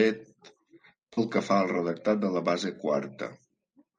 fet pel que fa al redactat de la base quarta.